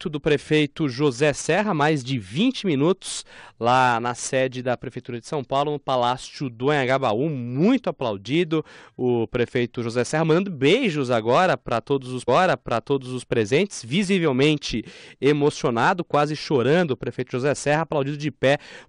do prefeito José Serra, mais de 20 minutos, lá na sede da Prefeitura de São Paulo, no Palácio do Anhangabaú, muito aplaudido. O prefeito José Serra mandando beijos agora para todos os presentes, visivelmente emocionado, quase chorando. O prefeito José Serra, aplaudido de pé